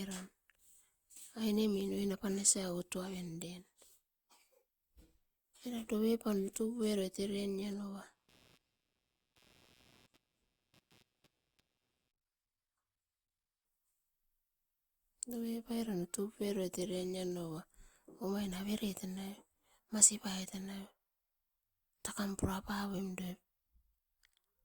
ainem oin apan nesia otoaven den era dovep dovepan eren nianova dovepairan utupuieroit eren nianova omain avere tanai masipai tanai takan puraparoim doit